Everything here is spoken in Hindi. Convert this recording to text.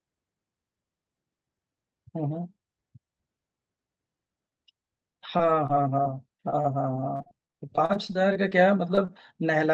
हाँ हाँ हाँ हाँ हाँ हाँ हाँ पांच हजार का क्या मतलब नहलाने